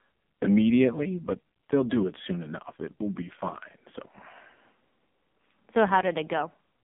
immediately, but they'll do it soon enough. It will be fine." So So how did it go?